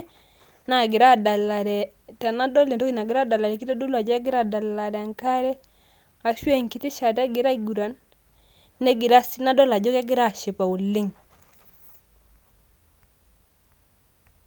naagira aadalare, tenadol entoki nagira aadalere naa enkare ashu enkiti saa ake egira aing'uran negira sii, nadol ajo egira aashipa oleng'